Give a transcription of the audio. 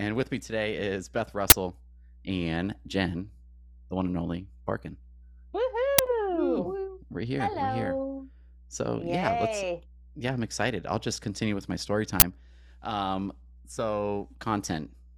And with me today is Beth Russell and Jen, the one and only Barkan. Woohoo! We're here. Hello. We're here. So, Yay. yeah, let's. Yeah, I'm excited. I'll just continue with my story time. Um, so, content